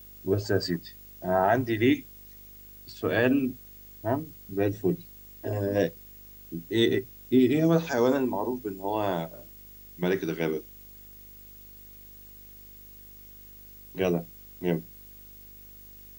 بص يا سيدي آه عندي ليك سؤال تمام زي الفل آه ايه ايه ايه هو الحيوان المعروف بان هو ملك الغابة جدع جامد